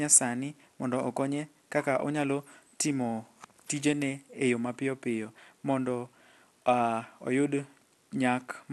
nyasani mondo okonye kaka onyalo timo tijene e yo mapiyopiyo mondo oyud nyak